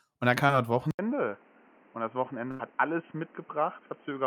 Und dann kam das Wochenende. Und das Wochenende hat alles mitgebracht: Verzögerungen,